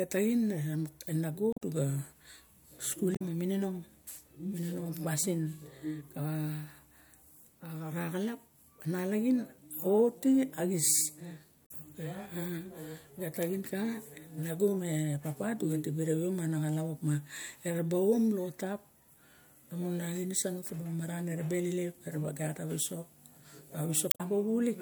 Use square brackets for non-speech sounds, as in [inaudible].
taxin e nago duga skuliu ma pasin [hesitation] mo xaraxap malaxin a o ti axis [noise] ga taxu kanago me papa diga tibe rawio mana xalap opa era ba om loxotap lamun ana xinis suno taba maran erelelep era gat a wisok a wisok wawulik